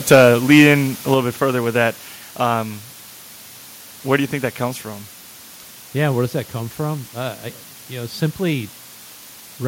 to lead in a little bit further with that, um, where do you think that comes from? Yeah, where does that come from? Uh, I, you know, simply